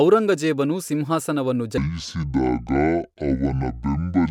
ಔರಂಗಜೇಬನು ಸಿಂಹಾಸನವನ್ನು ಜಯಿಸಿದಾಗ ಅವನ ಬೆಂಬಲಿಗರ